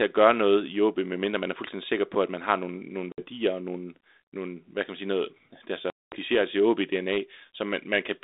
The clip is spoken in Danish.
at gøre noget i OB, medmindre man er fuldstændig sikker på, at man har nogle, nogle værdier og nogle, øh, nogle, hvad kan man sige, noget, det er så klichéer til altså OB-DNA, som man, man kan